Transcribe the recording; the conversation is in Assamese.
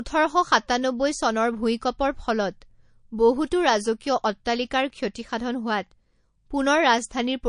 ওঠৰ শ সাতান্নব্বৈ চনৰ ভূইকঁপৰ ফলত বহুতো ৰাজকীয় অট্টালিকাৰ ক্ষতিসাধন হোৱাত পুনৰ ৰাজধানীৰ